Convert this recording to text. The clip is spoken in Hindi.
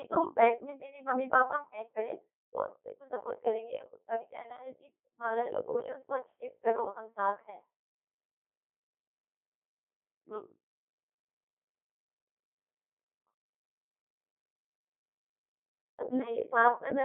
तो बैक में मेरे मम्मी पापा हैं खड़े वो बिल्कुल सपोर्ट करेंगे उनका भी कहना है कि तुम्हारा जो गोल है उसको अचीव करो हम साथ हैं हम्म नहीं साथ में मैं